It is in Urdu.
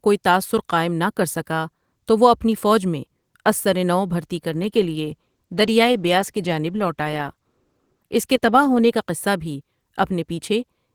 کوئی تاثر قائم نہ کر سکا تو وہ اپنی فوج میں ازسر نو بھرتی کرنے کے لیے دریائے بیاس کی جانب لوٹ آیا اس کے تباہ ہونے کا قصہ بھی اپنے پیچھے